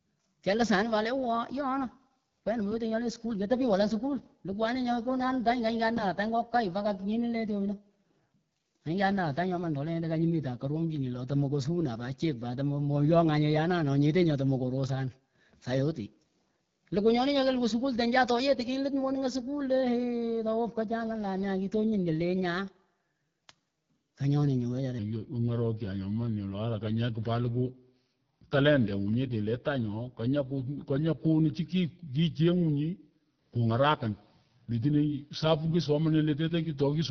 Kelisanih pat tahawon yooh anah wenah mewetenyih nyoleh skull ketaa pich walak skull likuh anih nyoh kenanin tany konyih kyanah tany kokai mpaka nyinileh tyoninah kanyih kianaah tany nyoman tolenyeteh kanyih mitah koromchinih toh tahmeh kasuunah pa chik pat tomah moyongnyeyeh yanah nyetih nyoman kerosah sayoteh kikuh nyonih nyokilukuh skull tah nyoh tayeh tikilit moningah skull heheheeh towah pkachanin neeah alah kitonyinyah lenyonihah nguh wechara ki kyorokchah nyoman nguh alah kanyah kpalukuh taletenguh nyeteh leh tahnyooh kanyah kaut kanyah nkonuchih ki kichengunyih kungarakin letineh kisomeneh leteteh